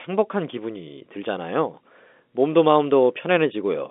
행복한 기분이 들잖아요. 몸도 마음도 편안해지고요.